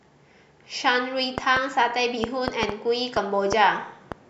Shan Rui Tang Satay Bee Hoon and Kuih Kemboja